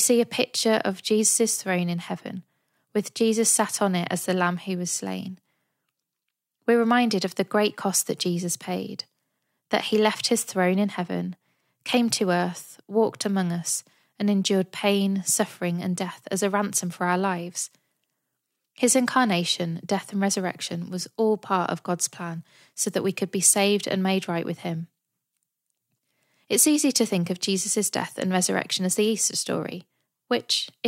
see a picture of Jesus' throne in heaven with Jesus sat on it as the lamb who was slain. We're reminded of the great cost that Jesus paid, that he left his throne in heaven, came to earth, walked among us, and endured pain, suffering, and death as a ransom for our lives. His incarnation, death, and resurrection was all part of God's plan so that we could be saved and made right with him. It's easy to think of Jesus' death and resurrection as the Easter story, which